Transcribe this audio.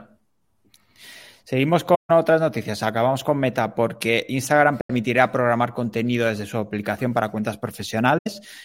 Seguimos con otras noticias. Acabamos con Meta porque Instagram permitirá programar contenido desde su aplicación para cuentas profesionales,